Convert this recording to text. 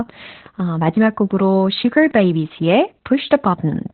어, 마지막 곡으로 Sugar Babies의 Push the Button